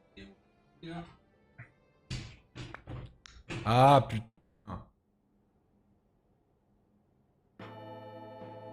Ah putain